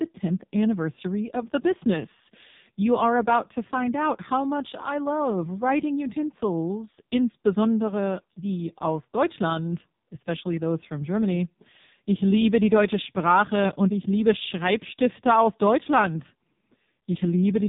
10th anniversary of the business. You are about to find out how much I love writing utensils, insbesondere die aus Deutschland, especially those from Germany. Ich liebe die deutsche Sprache und ich liebe Schreibstifte aus Deutschland. Ich liebe die